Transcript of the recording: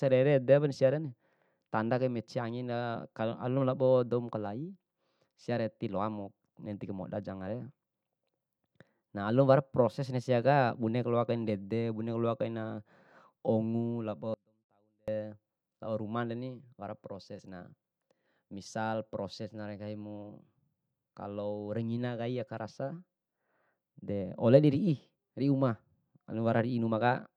serere edep siare ni, tanda kai meci anginaa ka alona lao douma kalai, siare tiloamu nenti kamoda jangare. Alu wara proses na siaka boneku loakaina ndede, buneku loakaina ongu lao de, lao rumanani wara prosesna, misal prosesnare nggahimu, kalo ranginakai aka rasa, de ole diriih rii uma, andona wara rii uma ka,